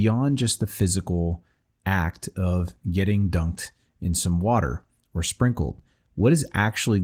beyond just the physical act of getting dunked in some water or sprinkled. What is actually